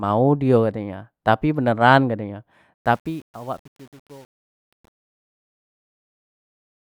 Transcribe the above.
mau dio kato nyo, tapi beneran kato nyo, tapi awak piker jugo ke kebun sendirian tadi nah tadi takut